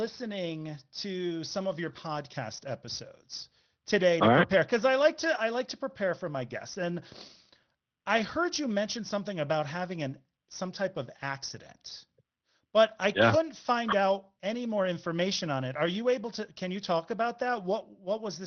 listening to some of your podcast episodes today to All prepare because right. I like to I like to prepare for my guests. And I heard you mention something about having an some type of accident but I yeah. couldn't find out any more information on it. Are you able to? Can you talk about that? What What was the